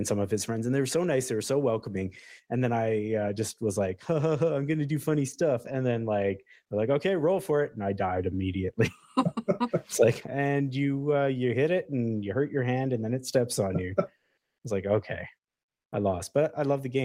and some of his friends, and they were so nice. They were so welcoming. And then I uh, just was like, ha, ha, ha, I'm going to do funny stuff. And then like they're like, okay, roll for it, and I died immediately. it's like, and you uh, you hit it, and you hurt your hand, and then it steps on you. It's like, okay, I lost, but I love the